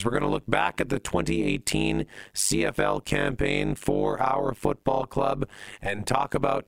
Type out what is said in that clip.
We're going to look back at the 2018 CFL campaign for our football club and talk about